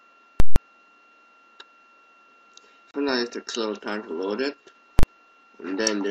Sometimes it takes a little time to load it. And then